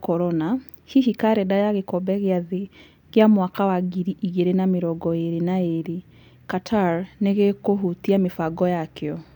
Korona. Hihi karenda ya gĩkombe gĩa thĩ gia mwaka wa ngiri igĩrĩ na mĩrongo ĩrĩ na ĩrĩ Qatar nĩgĩkũhutia mĩbango yakĩo.